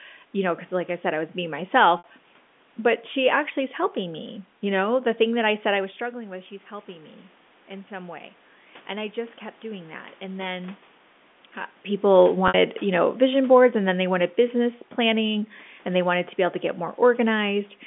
you know, because like I said, I was being myself, but she actually is helping me. You know, the thing that I said I was struggling with, she's helping me in some way. And I just kept doing that. And then uh, people wanted, you know, vision boards and then they wanted business planning and they wanted to be able to get more organized.